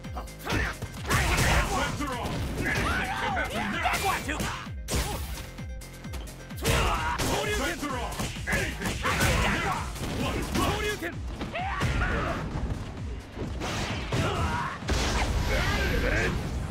Headwinds are on! Anything can happen now! Headwinds are on! Anything can happen now! What? What?